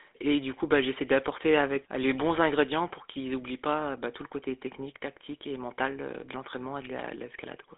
Et du coup, bah, j'essaie d'apporter avec les bons ingrédients pour qu'ils n'oublient pas bah, tout le côté technique, tactique et mental de l'entraînement et de l'escalade.